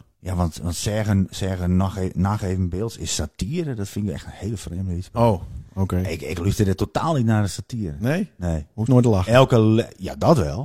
Ja, want, want zeggen, zeggen nageven e-, beeld is satire. Dat vind ik echt een hele vreemde iets. Oh, oké. Ik, ik luisterde totaal niet naar de satire. Nee? Nee. moest nooit lachen? Elke, ja, dat wel,